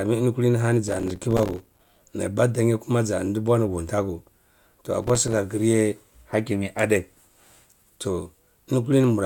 eni kulini-hani jani nir tubaku nir ba daneil kuma janbwa nir whuntahu toh akwa shikharkir yeh hakimi adai toh eni kulim mera